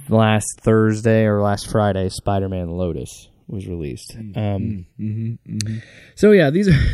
last Thursday or last Friday, Spider-Man Lotus was released. Mm-hmm. Um, mm. mm-hmm. Mm-hmm. So yeah, these are